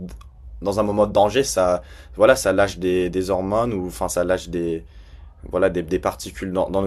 dans un moment de danger, ça, voilà, ça lâche des, des hormones, ou enfin ça lâche des voilà, des, des particules dans, dans